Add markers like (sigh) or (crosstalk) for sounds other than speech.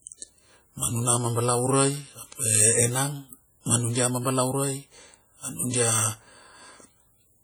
Ma nuna mabalaurai (hesitation) enang manudia arbalaurai. Anudia,